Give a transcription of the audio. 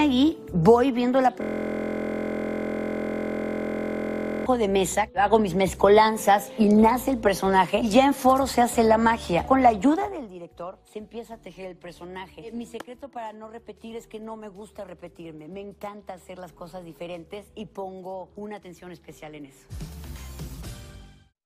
ahí voy viendo la de mesa, hago mis mezcolanzas y nace el personaje, ya en foro se hace la magia. Con la ayuda del director se empieza a tejer el personaje. Eh, mi secreto para no repetir es que no me gusta repetirme, me encanta hacer las cosas diferentes y pongo una atención especial en eso.